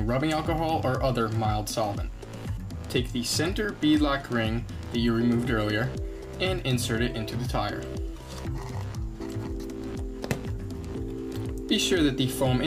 rubbing alcohol or other mild solvent. Take the center beadlock ring that you removed earlier and insert it into the tire. Be sure that the foam